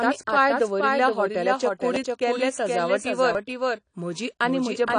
आमी आतांच पांय दवरील्ल्या होटॅलाचे कुडींत केल्ले सजावटीवर म्हजी आनी म्हजे